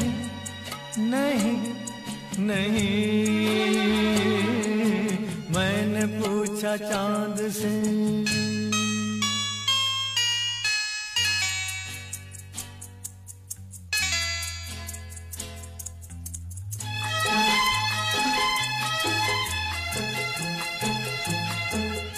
नहीं नहीं मैंने पूछा चांद से